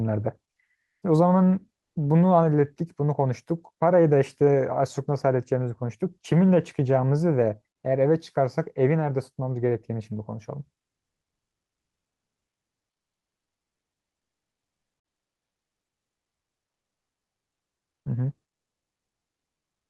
dönemlerde. O zaman bunu hallettik, bunu konuştuk. Parayı da işte az çok nasıl halledeceğimizi konuştuk. Kiminle çıkacağımızı ve eğer eve çıkarsak evi nerede tutmamız gerektiğini şimdi konuşalım. Hı hı.